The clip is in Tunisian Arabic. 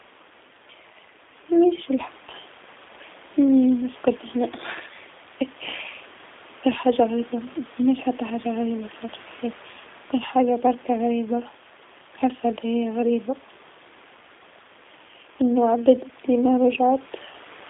مفماش الحق أني نسكن هنا هذي حاجه غريبه، مافماش حتى حاجه غريبه صارت في حياتي، يمكن حاجه برك غريبه حاسا بلي هي غريبه أنو عباد ديما رجعت